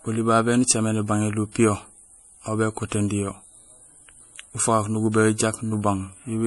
Oli babé éni ucaméén bébang éliw piyo, aw bé kotondi yo ufaak nugubéén yo jaak nubang, yo